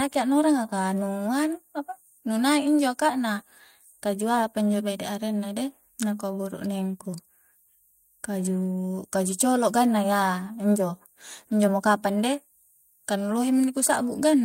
a'noranga ka nu nganu apa nu nai injo aka'na kaju apa injo bede'arenna deh nakua burukneng ku kajuu colo' ganna yaa injo, injo mo kapang de ka nu lohe mi inni ku sakbu ganna